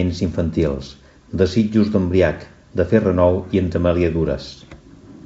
infantils: desitjos d'embriac, de fer renou i entremaliadures.